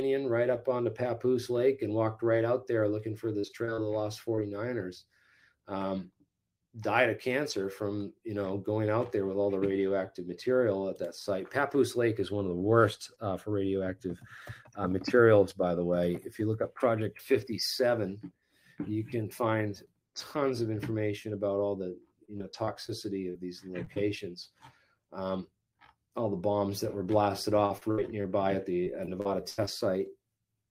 Canyon, right up onto Papoose Lake, and walked right out there looking for this trail of the Lost 49ers. Um, died of cancer from you know going out there with all the radioactive material at that site. Papoose Lake is one of the worst uh, for radioactive uh, materials, by the way. If you look up Project 57, you can find tons of information about all the you know toxicity of these locations. Um, all the bombs that were blasted off right nearby at the uh, Nevada test site.